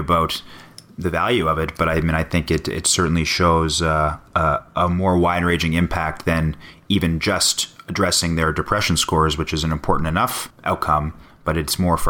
about the value of it. But I mean, I think it it certainly shows uh, uh a more wide ranging impact than even just addressing their depression scores, which is an important enough outcome. But it's more far